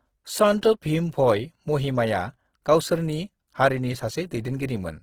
संत भीम भोई महिमाया गावसोरनि हारिनि सासे दैदेनगिरिमोन।